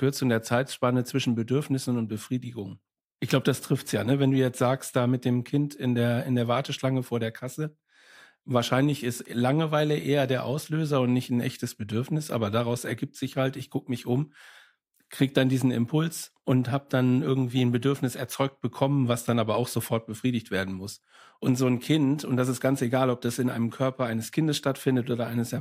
Verkürzung der Zeitspanne zwischen Bedürfnissen und Befriedigung. Ich glaube, das trifft's ja, ne? Wenn du jetzt sagst, da mit dem Kind in der, in der Warteschlange vor der Kasse, wahrscheinlich ist Langeweile eher der Auslöser und nicht ein echtes Bedürfnis, aber daraus ergibt sich halt, ich gucke mich um, krieg dann diesen Impuls und habe dann irgendwie ein Bedürfnis erzeugt bekommen, was dann aber auch sofort befriedigt werden muss. Und so ein Kind, und das ist ganz egal, ob das in einem Körper eines Kindes stattfindet oder eines